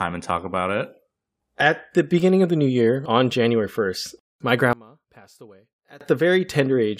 time and talk about it. At the beginning of the new year, on January 1st, my grandma passed away at the very tender age